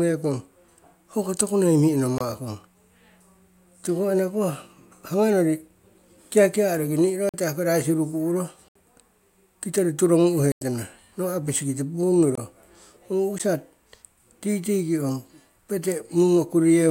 me'ekong, hoko tokunoi mi'inoma'a kong. Tiko anakoh haganori kiakia'a roki ni'irotai hoko raisi ruku'uro, kitori turogu'u hetana nawa'a biskiti punnuro. Ong u'ukisa titiki ong pete'e kuriyemo